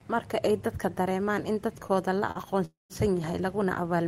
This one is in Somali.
Marka ay dadku dareemaan in dadaalkooda la aqoonsan yahay laguna